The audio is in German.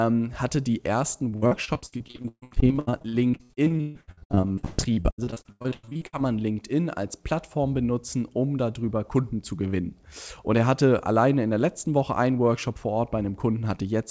ähm, hatte die ersten Workshops gegeben zum Thema LinkedIn. Ähm, Vertrieb. Also das bedeutet, wie kann man LinkedIn als Plattform benutzen, um darüber Kunden zu gewinnen. Und er hatte alleine in der letzten Woche einen Workshop vor Ort bei einem Kunden, hatte jetzt